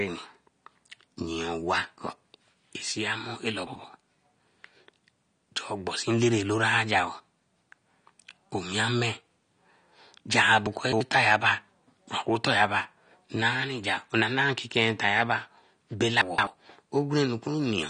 areni, yia owa ra eleri, tay ogbonsi lele lora ajar oo owin ame jah bey oku etayaba bra oku otoyaba naeri jar. E nar kuniya,